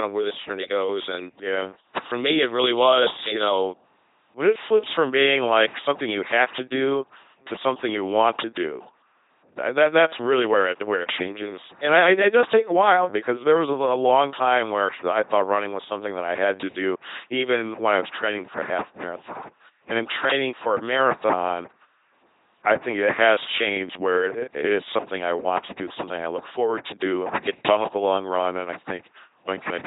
of where this journey goes. And yeah, but for me, it really was, you know, when it flips from being like something you have to do mm-hmm. to something you want to do that that's really where it where it changes, mm-hmm. and, and that, I, it, it, does take a while because there was a, a, long time where I thought running was something that I had to do, even when I was training for a half marathon. And in training for a marathon, I think it has changed where it, it is something I want to do, something I look forward to do. I get done with the long run, and I think, when can I